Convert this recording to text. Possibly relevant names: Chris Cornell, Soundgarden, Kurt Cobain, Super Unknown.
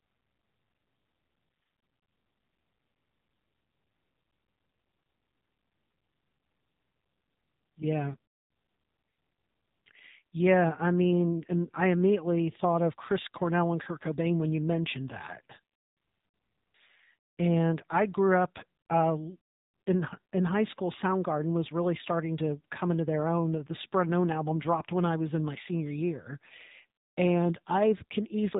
Yeah, yeah. I mean, im- I immediately thought of Chris Cornell and Kurt Cobain when you mentioned that. And I grew up uh, in in high school. Soundgarden was really starting to come into their own. The Super Unknown album dropped when I was in my senior year, and I can easily